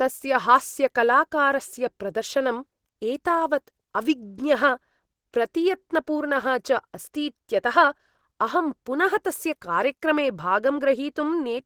तस्य हास्यकलाकारस्य प्रदर्शनम् एतावत् अविज्ञः प्रतियत्नपूर्णः च अस्तीत्यतः अहं पुनः तस्य कार्यक्रमे भागं ग्रहीतुं